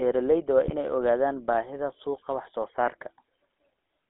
Beeralayda waa in ay ogaadaan baahida suuqa wax soo saarka.